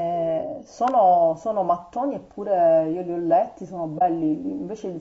Eh, sono, sono mattoni eppure io li ho letti, sono belli. Invece il